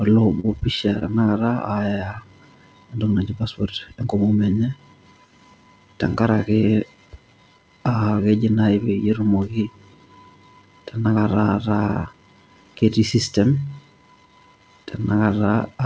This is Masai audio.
olee obo pisha aaya entoki naji passport enkomom enye tenkaraki keji naaji pee etumoki tinakata ataa ketii system tenakata